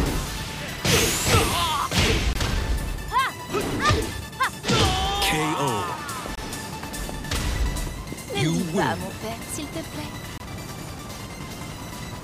KO. You win.